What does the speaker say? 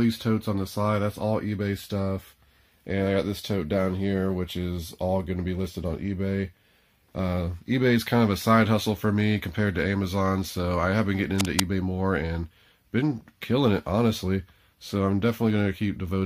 these totes on the side. That's all eBay stuff. And I got this tote down here, which is all going to be listed on eBay. Uh, eBay is kind of a side hustle for me compared to Amazon, so I have been getting into eBay more and been killing it, honestly. So I'm definitely going to keep devoting